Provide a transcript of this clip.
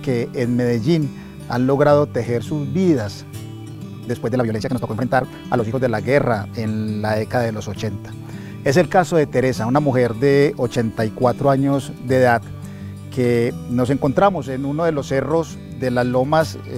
que en Medellín han logrado tejer sus vidas después de la violencia que nos tocó enfrentar a los hijos de la guerra en la década de los 80. Es el caso de Teresa, una mujer de 84 años de edad, que nos encontramos en uno de los cerros de las lomas eh,